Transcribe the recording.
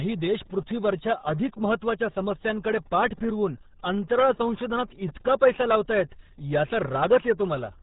देश पृथ्वीवरच्या अधिक महत्त्वाच्या समस्यांकडे पाठ फिरवून अंतराळ संशोधनात इतका पैसा लावतायत याचा रागच येतो मला.